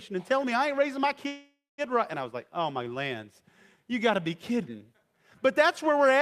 and tell me I ain't raising my kid right. And I was like, Oh my lands, you got to be kidding. But that's where we're at